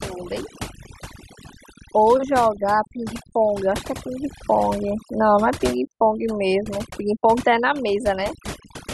vôlei, ou jogar ping-pong. Eu acho que é ping-pong. Não, não é ping-pong mesmo. Ping-pong tá na mesa, né?